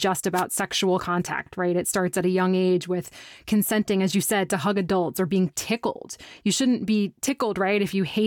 just about sexual contact, right? It starts at a young age with consenting, as you said, to hug adults or being tickled. You shouldn't be tickled, right, if you hate